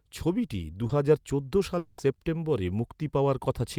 ছবিটি দুহাজার চোদ্দ সালের সেপ্টেম্বরে মুক্তি পাওয়ার কথা